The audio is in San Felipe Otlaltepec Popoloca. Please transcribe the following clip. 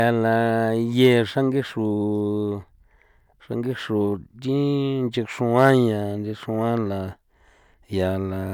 la ye xrange xru o xrange xru nchin nchexr'uan ya nchexr'uan la ya la